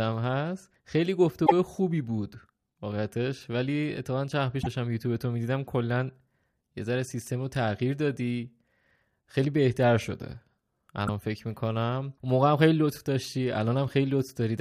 هست خیلی گفتگو خوبی بود واقعتش ولی اتفاقا چند پیش داشتم یوتیوب تو میدیدم کلا یه ذره سیستم رو تغییر دادی خیلی بهتر شده الان فکر میکنم موقع هم خیلی لطف داشتی الانم خیلی لطف داری